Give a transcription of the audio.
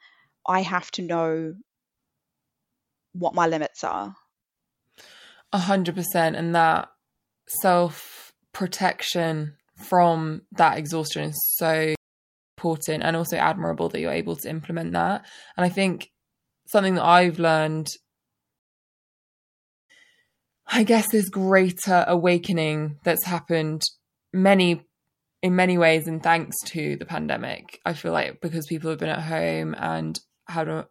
I have to know what my limits are. A hundred percent. And that self protection from that exhaustion is so important and also admirable that you're able to implement that. And I think something that I've learned I guess, this greater awakening that's happened many in many ways and thanks to the pandemic i feel like because people have been at home and had a,